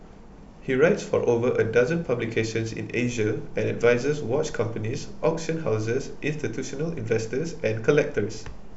he writes for over a dozen publications in Asia and advises watch companies auction houses institutional investors and collectors